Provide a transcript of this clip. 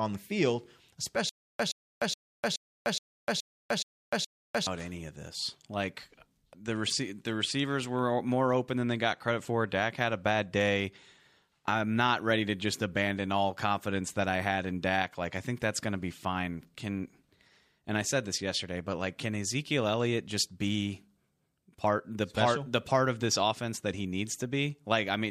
on the field especially about any of this. Like the rece- the receivers were more open than they got credit for. Dak had a bad day. I'm not ready to just abandon all confidence that I had in Dak. Like I think that's going to be fine. Can and I said this yesterday, but like can Ezekiel Elliott just be part the Special? part the part of this offense that he needs to be? Like I mean,